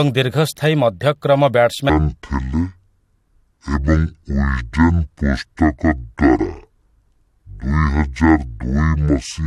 ଏବଂ ଦୀର୍ଘସ୍ଥାୟୀ ମଧ୍ୟକ୍ରମ ବ୍ୟାଟ୍ସମ‍୍ୟାନ୍ ଥିଲେ ଏବଂ ୱିଜ୍‌ଡେନ୍ ପୁସ୍ତକ ଦ୍ୱାରା ଦୁଇହଜାରଦୁଇ